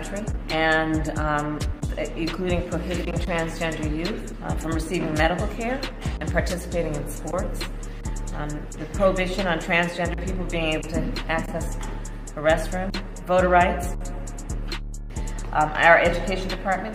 country, and um, including prohibiting transgender youth uh, from receiving medical care and participating in sports, um, the prohibition on transgender people being able to access a restroom, voter rights. Um, our education department